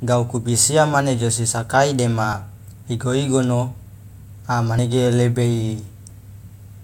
gauku bisia mane josi sakai dema igo- igono a manege lebe